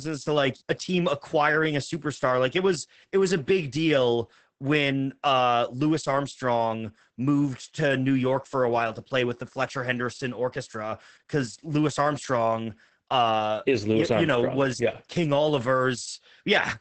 to like a team acquiring a superstar. Like it was it was a big deal when uh, Louis Armstrong moved to New York for a while to play with the Fletcher Henderson Orchestra because Louis Armstrong uh, is Louis y- you know was yeah. King Oliver's yeah